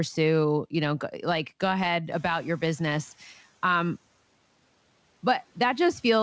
pursue you know go, like go ahead about your business um, but that just